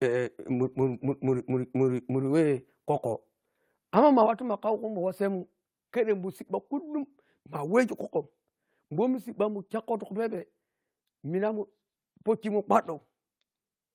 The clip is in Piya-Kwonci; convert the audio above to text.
“ee” muri mu mui murn wah kwokwo amma ma wtu ma khuakhu ma wassamun khedhemun sibba kullum nuwa wahgi kyakho ti khuphebe minamun pokhumy-un kwadhau